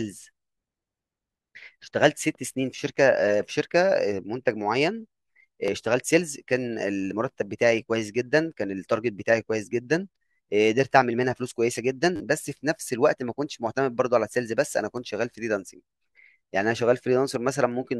السيلز اشتغلت ست سنين في شركه آه، في شركه آه، منتج معين آه، اشتغلت سيلز كان المرتب بتاعي كويس جدا كان التارجت بتاعي كويس جدا آه، قدرت اعمل منها فلوس كويسه جدا بس في نفس الوقت ما كنتش معتمد برضو على السيلز بس انا كنت شغال فريلانسنج يعني انا شغال فريلانسر مثلا ممكن